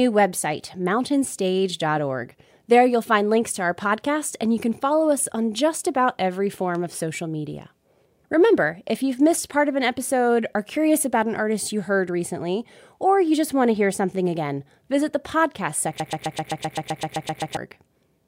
new website, mountainstage.org. There you'll find links to our podcast, and you can follow us on just about every form of social media. Remember, if you've missed part of an episode, are curious about an artist you heard recently, or you just want to hear something again, visit the podcast section